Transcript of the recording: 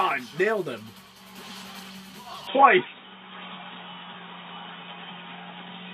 Ah, oh, nailed him. Twice.